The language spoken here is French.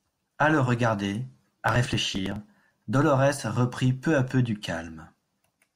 A le regarder, à réfléchir, Dolorès reprit peu à peu du calme.